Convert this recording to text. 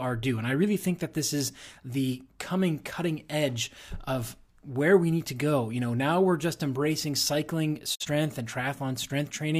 are due. And I really think that this is the coming cutting edge of where we need to go. You know, now we're just embracing cycling strength and triathlon strength training,